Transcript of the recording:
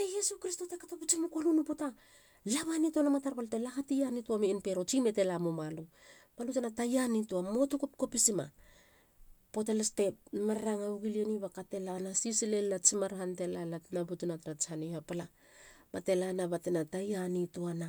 iesu kristo te kato poutsemu kolu na puta. laba nituana matar ba te la hatia nituam. mua tuna kop kopisima. Poata las te mar ranga wegu lie ni. ba kate lana. sisile lats marhan telana tena butuna tarats han i hapala. ba te lana batena taia nituana.